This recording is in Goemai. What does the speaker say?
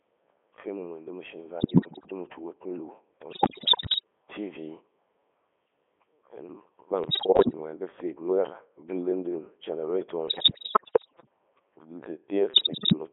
ga̱fe mu ma̱en da̱ mu shin zaɓe mu buk da̱ mu twoot nluu tong mu ma̱en tv yi, hen mang sool hen ma̱an da̱ seet muer da̱ la̱ nɗin generator hen het nda̱ dstv, ma̱